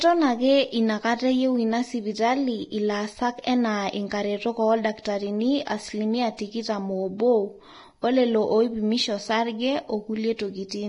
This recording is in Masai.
eton ake inakata eyieu inasipitali ilaasak enaa inkaretok ooldakitarini asilimia tikitam oobo olelo ooipimisho osarge okulie tokitin.